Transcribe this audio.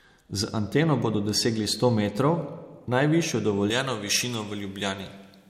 Z anteno bodo dosegli sto metrov, najvišjo dovoljeno višino v Ljubljani.